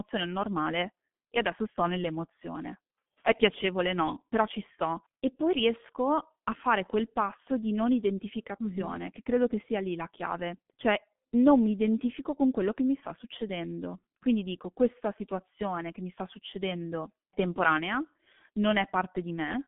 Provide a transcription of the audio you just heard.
un'emozione normale e adesso sto nell'emozione. È piacevole, no, però ci sto. E poi riesco a fare quel passo di non identificazione, mm-hmm. che credo che sia lì la chiave. Cioè non mi identifico con quello che mi sta succedendo. Quindi dico, questa situazione che mi sta succedendo è temporanea, non è parte di me,